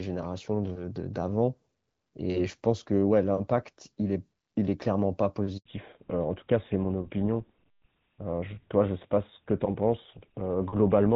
générations de, de- d'avant. Et je pense que ouais, l'impact, il est, il est clairement pas positif. Euh, en tout cas, c'est mon opinion. Euh, je- toi, je sais pas ce que tu en penses euh, globalement,